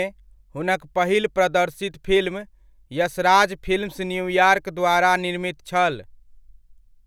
हुनक पहिल प्रदर्शित फिल्म यशराज फिल्म्स न्यूयॉर्क द्वारा निर्मित छल।